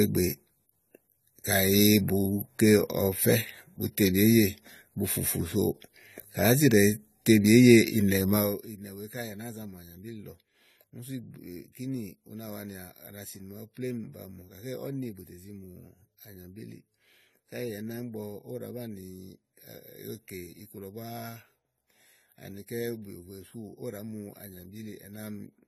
ìgbè kàyi bùú ke ɔfɛ́, butebì èyè bu fùfùso, ka àá zi ɖèe te bì éyè ìnɛ̀ màa ínɛ̀ wèe káèè à nàáa za mù ànyàmbílì lɔ. úní súù ìgb kínì u nawanìà nàsìnì màawu plémúù ba mù gàké ɔ̀nì bù tè zi mù ànyàm bílìì káèè ɛnɛ́ àámi ígbɔ ówò ɖàá banìi ekè iku lɔ búá anikɛ́ bùyòvoè súù ówò ɖàá mu ànyàmbílì ɛnɛ́ àámi.